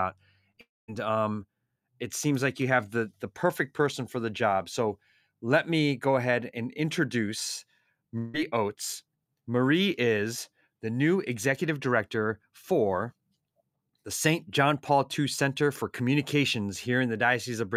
um, it seems like you have the the perfect person for the job. So let me go ahead and introduce Marie Oates. Marie is the new executive director for the St. John Paul II Center for Communications here in the Diocese of